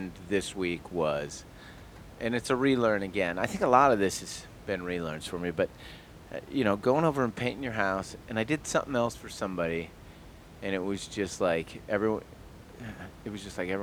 this week was, and it's a relearn again. I think a lot of this has been relearns for me, but uh, you know, going over and painting your house, and I did something else for somebody, and it was just like everyone. It was just like